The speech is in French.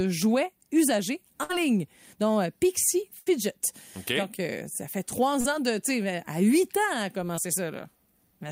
jouets usagés en ligne, dont euh, Pixie Fidget. Donc, euh, ça fait trois ans de, tu sais, à huit ans à commencer ça, là.